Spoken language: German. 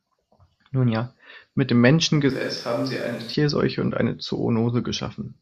Nun ja, mit dem Menschengesetz haben Sie eine Tierseuche und eine Zoonose geschaffen.